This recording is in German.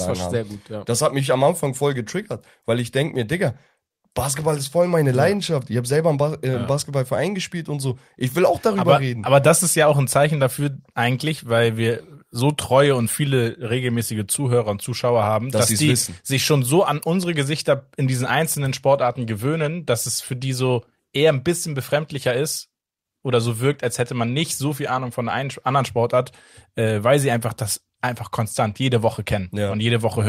das war haben. Sehr gut, ja. Das hat mich am Anfang voll getriggert, weil ich denke mir, Digga, Basketball ist voll meine Leidenschaft. Ich habe selber im, ba äh, Basketballverein gespielt und so. Ich will auch darüber aber, reden. Aber das ist ja auch ein Zeichen dafür eigentlich, weil wir so treue und viele regelmäßige Zuhörer und Zuschauer haben, dass, dass die wissen. sich schon so an unsere Gesichter in diesen einzelnen Sportarten gewöhnen, dass es für die so eher ein bisschen befremdlicher ist oder so wirkt, als hätte man nicht so viel Ahnung von einer anderen Sportart, äh, weil sie einfach das einfach konstant jede Woche kennen ja. und jede Woche